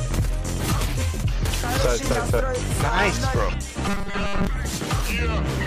Хороший so, so, so. настрой со nice, мной.